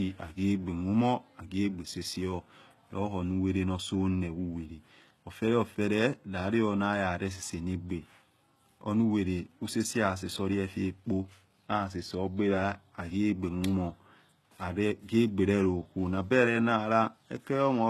akhegbe mumor akhigbe sesohor luhunuwele norsone uwelo ufele ufele layonayare sesenagbe lumuwelo usese lasesehulo efetpo asesosor gbera aklugbe mumor akhigberelokhu nabelena oyala ekeliomah